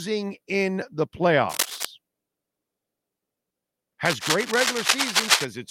in the playoffs? Has great regular seasons because it's